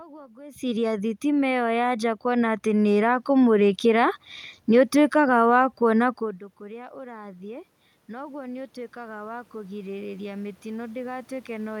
kwoguo ngwĩciria thitima ĩyo ya nja kuona atĩ nĩ ĩrakũmũrĩkĩra, nĩ ũtuĩkaga wa kuona kũndũ kũrĩa ũrathiĩ, noguo nĩ ũtuĩkaga wa kũgirĩrĩria mĩtino ndĩgatuĩke no